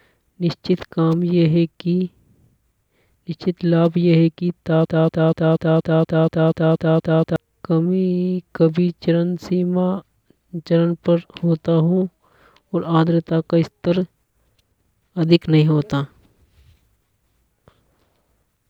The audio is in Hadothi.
निश्चित काम यह हे कि निश्चित लाभ यह हे कि तापमान कमी-कभी चरम सीमा पर होता हो। और आद्रता का स्तर अधिक नहीं होता।